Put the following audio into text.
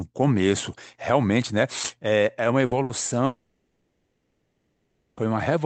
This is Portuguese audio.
começo, realmente, né? É, é uma evolução Foi uma